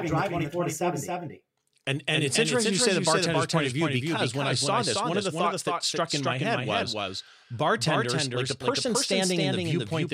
driving the 24 to 70. And and it's interesting you say the bartender's point of view because when I saw this, one of the thoughts that struck in my head was bartenders, like the person standing in the viewpoint